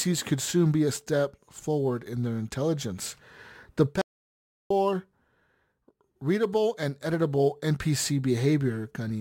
could soon be a step forward in their intelligence. The patent for readable and editable NPC behavior, Gunny.